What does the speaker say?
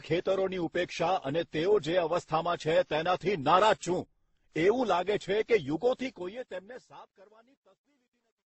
ખેતરોની ઉપેક્ષા અને તેઓ જે અવ્યવસ્થામાં છે તેનાથી નારાજ છું. એવું લાગે છે કે યુગોથી કોઈએ તેમને સાફ કરવાની તસ્દી લીધી નથી.